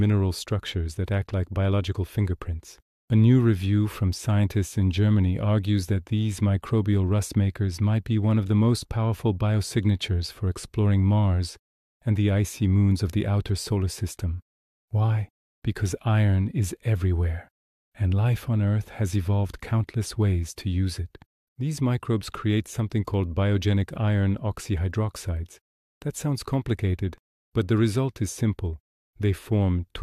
mineral structures that act like biological fingerprints. A new review from scientists in Germany argues that these microbial rust makers might be one of the most powerful biosignatures for exploring Mars and the icy moons of the outer solar system. Why? Because iron is everywhere, and life on Earth has evolved countless ways to use it. These microbes create something called biogenic iron oxyhydroxides. That sounds complicated, but the result is simple. They form